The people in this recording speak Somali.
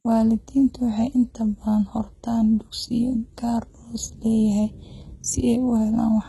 Waalidiintu waxay inta badan doortaan dugsiyo gaar loo leeyahay si ay u helaan